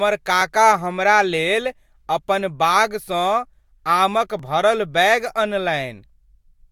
काका हमरा लेल अपन बागसँ आमक भरल बैग अनलनि।